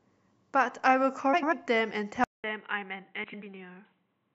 but I will correct them and tell them I'm an engineer